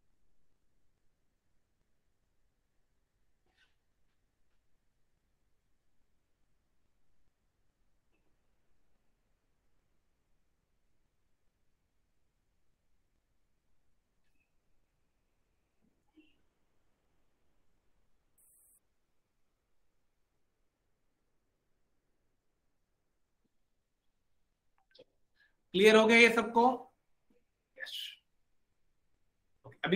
Clear हो गया ये सबको yes. okay. अभी